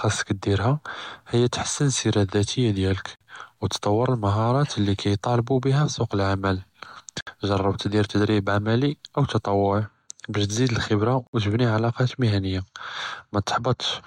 ח׳אסך תדריה היא תחסן אלסירה אלזאטיה דיאלך ותתתקדّم אלמהارات לי קאיתלבּו ביה בסוּק אלעמל, ג׳רב תדר תדריב עמעלי או תתואעי באש תזיד אלחכרה ותבני עלקות מיהניא, מא תחבטש